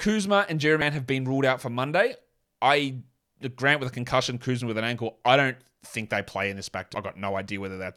Kuzma and Jerami Grant have been ruled out for Monday. I Grant with a concussion, Kuzma with an ankle. I don't think they play in this back to got no idea whether that's